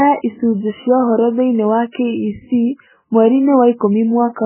ya icunjĩ cia ũhoro thĩinĩ wa KEC mweri-inĩ wa ikũmi mwaka